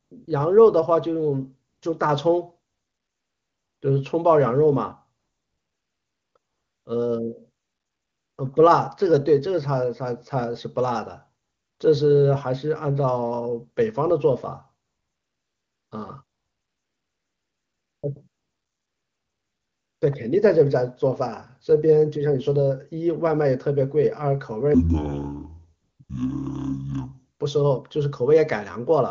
羊肉的话，就用就大葱，就是葱爆羊肉嘛。呃，呃不辣，这个对，这个菜菜菜是不辣的，这是还是按照北方的做法啊。对，肯定在这边在做饭。这边就像你说的，一外卖也特别贵，二口味呢也也不是，就是口味也改良过